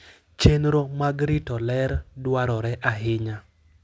Chenro mag rito ler dwarore ahinya.